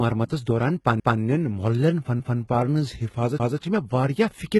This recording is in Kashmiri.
مرمتس دوران پنین مۄللین فن پارن ہنز حفاضت چھِ مے٘ وارِیاہ فِكر